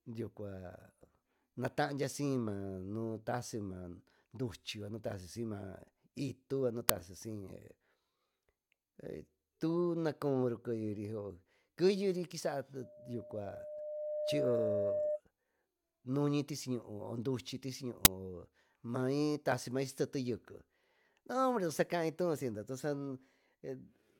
to'o kua mataya xii ma'a nuu ta'a ximan nduchió nutaxii xima'an ituu nutaxia xinke hetun nako'o inrió yunrio nikixa'a yuu kuá chi'o nuni xiñuu tichi'i onduu nduchí tixhi'i hó ma'í taix toyokó ndobono akai yuxii nduxuá nduu